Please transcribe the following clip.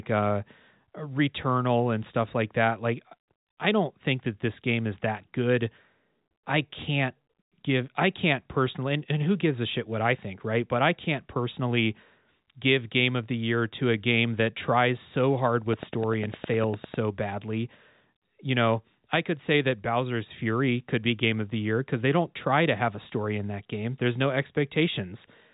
uh, Returnal and stuff like that, like I don't think that this game is that good. I can't give, I can't personally, and, and who gives a shit what I think, right? But I can't personally give Game of the Year to a game that tries so hard with story and fails so badly. You know, I could say that Bowser's Fury could be game of the year because they don't try to have a story in that game. There's no expectations